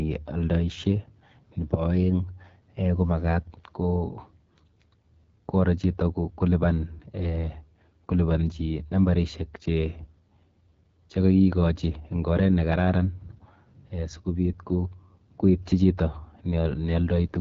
nealdaishe. Nepo aeng ko makat koro chito kolipanchi nambarishek chekakikochi eng oret nekararan sikobit koitchi chito nealdoi